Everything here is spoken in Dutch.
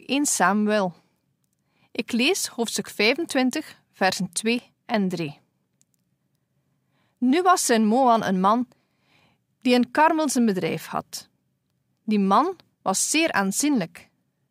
1 Samuel. Ik lees hoofdstuk 25, versen 2 en 3. Nu was er in Moan een man die een Karmel zijn bedrijf had. Die man was zeer aanzienlijk.